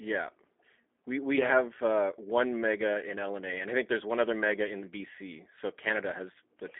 Yeah, we we yeah. have uh, one mega in LNA, and I think there's one other mega in BC. So Canada has the two